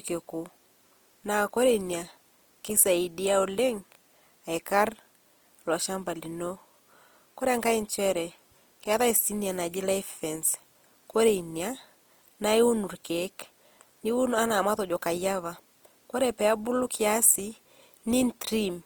koree inaa keisaidia oleng aikar ilo shamba lino. Koree enkai enjere ketai enaji Live fence koree inia naa iun ilkiek niun anaa olkayiapa oree pebulu kiasi nitrim